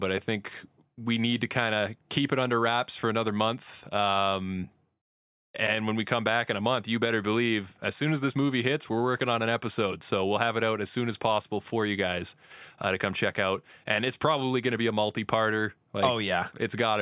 but I think we need to kind of keep it under wraps for another month. Um, and when we come back in a month, you better believe as soon as this movie hits, we're working on an episode. So we'll have it out as soon as possible for you guys uh, to come check out. And it's probably going to be a multi parter. Like, oh, yeah. It's got to